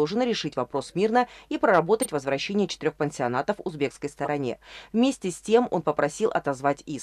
решить вопрос мирно и проработать возвращение четырех пансионатов узбекской стороне. Вместе с тем он попросил отозвать иск,